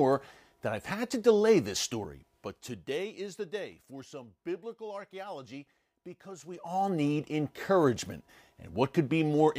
more that I've had to delay this story. But today is the day for some biblical archaeology because we all need encouragement. And what could be more